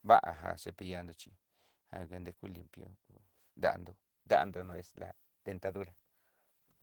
va'a ján, cepillo nró chí jan nga ni kú limpio dandó, ndando njestra dentadura